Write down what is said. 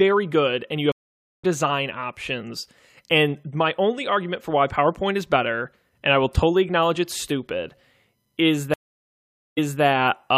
very good, and you have design options. And my only argument for why PowerPoint is better, and I will totally acknowledge it's stupid, is that